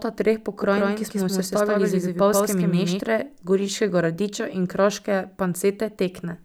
treh pokrajin, ki smo jo sestavili iz vipavske mineštre, goriškega radiča in kraške pancete, tekne.